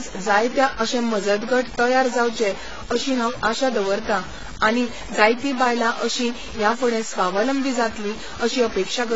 जायत्या अशें मजत गट तयार जावचे अशी हांव आशा दवरतां आनी जायतीं बायलां अशीं ह्या फुडें स्वावलंबी जातलीं अशीं अपेक्षा